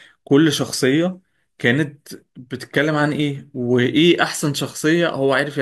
كل شخصية كانت بتتكلم عن إيه وإيه أحسن شخصية هو عارف